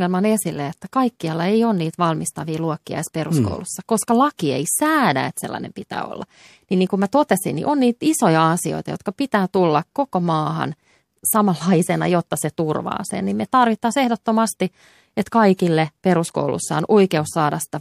ongelman esille, että kaikkialla ei ole niitä valmistavia luokkia edes peruskoulussa, mm. koska laki ei säädä, että sellainen pitää olla. Niin, niin kuin mä totesin, niin on niitä isoja asioita, jotka pitää tulla koko maahan samanlaisena, jotta se turvaa sen. Niin me tarvittaa ehdottomasti, että kaikille peruskoulussa on oikeus saada sitä